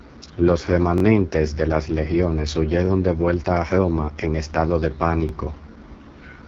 Los remanentes de las legiones huyeron de vuelta a Roma en estado de pánico.